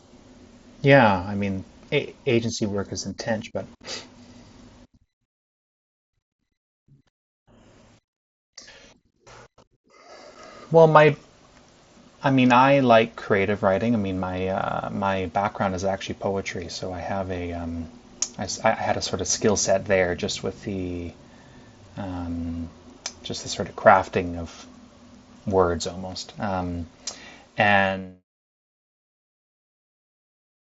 yeah. I mean, a- agency work is intense, but well, my I mean, I like creative writing. I mean, my uh, my background is actually poetry, so I have a um, I, s- I had a sort of skill set there, just with the just the sort of crafting of words almost. Um, and I mean, my original plan was